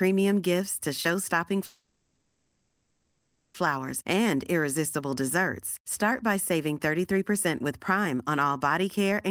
saving prime prime